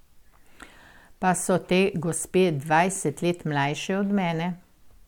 Pa so te gospe dvajset let mlajše od mene.